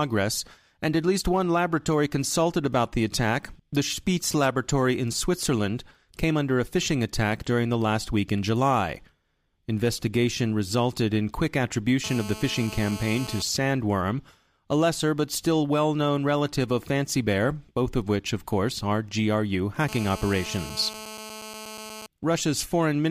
progress, and at least one laboratory consulted about the attack, the Spiez Laboratory in Switzerland, came under a phishing attack during the last week in July. Investigation resulted in quick attribution of the fishing campaign to sandworm, a lesser but still well known relative of fancy bear, both of which, of course, are GRU hacking operations. Russia's foreign